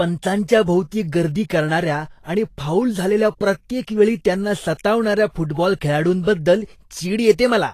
पंचांच्या भोवती गर्दी करणाऱ्या आणि फाऊल झालेल्या प्रत्येक वेळी त्यांना सतावणाऱ्या फुटबॉल खेळाडूंबद्दल चीड येते मला.